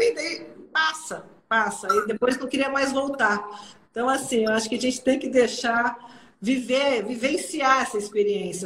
dei passa, passa. E depois não queria mais voltar. Então assim, eu acho que a gente tem que deixar viver, vivenciar essa experiência,